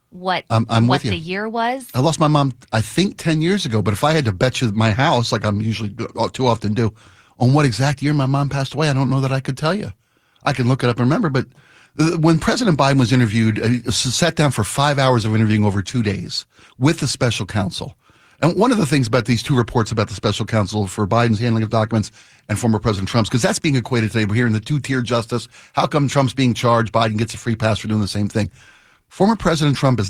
what I'm what the year was. I lost my mom, I think, ten years ago. But if I had to bet you my house, like I'm usually uh, too often do, on what exact year my mom passed away, I don't know that I could tell you. I can look it up and remember, but uh, when President Biden was interviewed, uh, sat down for five hours of interviewing over two days with the special counsel. And one of the things about these two reports about the special counsel for Biden's handling of documents and former President Trump's, because that's being equated today, we're hearing the two tier justice. How come Trump's being charged? Biden gets a free pass for doing the same thing. Former President Trump is